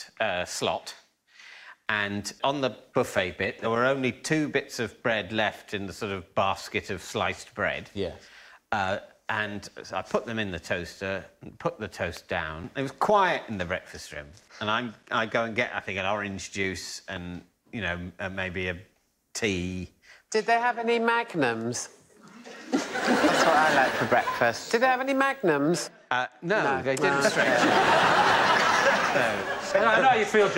uh, slot, and on the buffet bit, there were only two bits of bread left in the sort of basket of sliced bread. Yes. Uh, and so I put them in the toaster, and put the toast down. It was quiet in the breakfast room, and I'm, I go and get, I think, an orange juice and, you know, uh, maybe a tea. Did they have any magnums? That's what I like for breakfast. Did they have any magnums? Uh, no, no, they didn't no. stretch. no. I know how you feel, Joe.